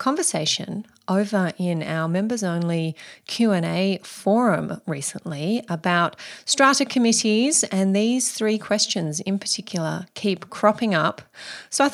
conversation over in our members only Q&A forum recently about strata committees and these three questions in particular keep cropping up. So I